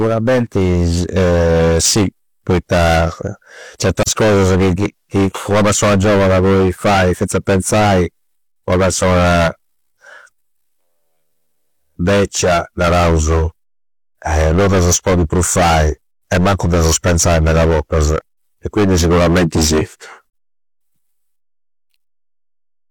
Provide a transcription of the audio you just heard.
Siguramenti sì, poitta certas cosasa chi, chi ua persona giovana poi fai chenze penzai, ua persona beccia, narausu, non dasas poidi prus fai e mancu dasas penzai meda bottasa. E quindi seguramenti sì.